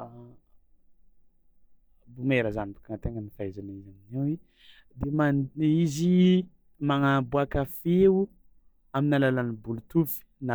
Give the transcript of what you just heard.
bomera zany bôka ny an-tegna ny fahaizana izy aminay hoe de man- izy magnaboàka feo amin'ny alalan'ny bluetooth na